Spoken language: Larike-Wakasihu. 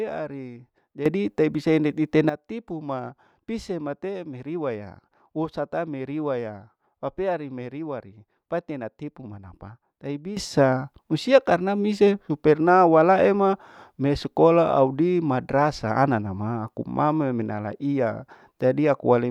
wapapeari, jadi tei bisa itena tipu ma, pise matee meriwaya usata meriwaya papeari meriwari pati natipu manapa tei bisa usia tarnamise su perna wala ema me sekolah audi madrasa ananama kuma mengenala iya, jadi akuwale